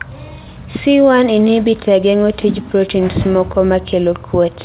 C1 inhibitor geng'o tij proteins moko makelo kuot